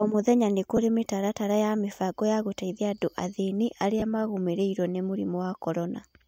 O mũthenya nĩkurĩ mĩtaratara ya mĩbango ya gũteithia andũ athĩni arĩa magũmeiruo ni mũrimo wa corona